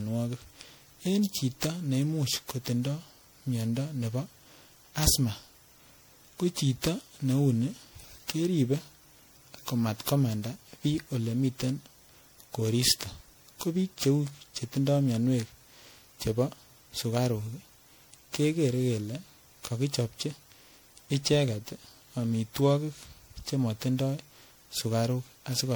mionwokik. En chito neimuch kotindo miondo nebo Asma ko chito neuni keribe komatkomanda bii olemiten koristo ko bik cheu chetindo mionwokik chebo sukaruk kii Kekere kele kokichopchi icheket tii omitwokik chemotindo sukaruk asikopit